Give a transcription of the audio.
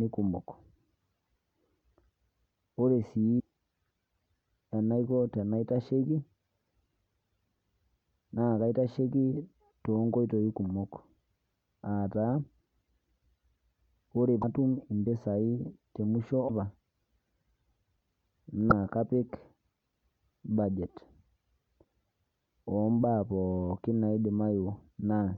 kumok. Ore sii enaiko tenaitasheki naa kaitasheiki toonkoitoi kumok aataa ore paatum impisai temusho olapa kapik budget ombaa pooki naidimayu naas.